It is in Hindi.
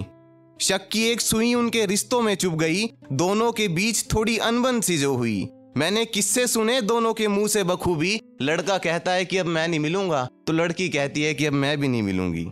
शक की एक सुई उनके रिश्तों में चुप गई दोनों के बीच थोड़ी अनबन सी जो हुई मैंने किस्से सुने दोनों के मुंह से बखूबी लड़का कहता है कि अब मैं नहीं मिलूंगा तो लड़की कहती है कि अब मैं भी नहीं मिलूंगी